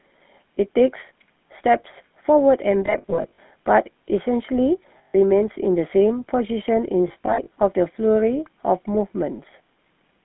it takes steps forward and backward but essentially remains in the same position in spite of the flurry of movements